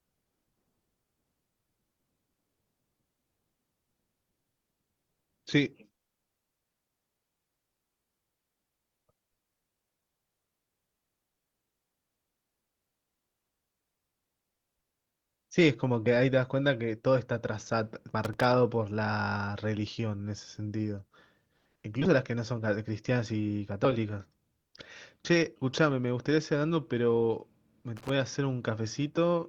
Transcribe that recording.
Sí, Sí, es como que ahí te das cuenta que todo está trazado, marcado por la religión en ese sentido. Incluso las que no son ca- cristianas y católicas. Che, escuchame, me gustaría seguir hablando, pero me voy a hacer un cafecito